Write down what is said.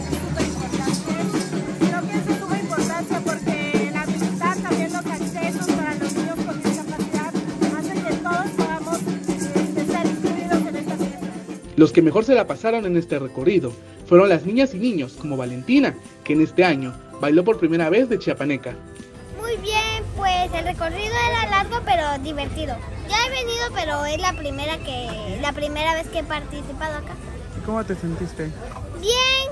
Los que mejor se la pasaron en este recorrido fueron las niñas y niños, como Valentina, que en este año bailó por primera vez de chiapaneca. Muy bien, pues el recorrido era largo pero divertido. Ya he venido, pero es la primera que la primera vez que he participado acá. ¿Cómo te sentiste? Bien,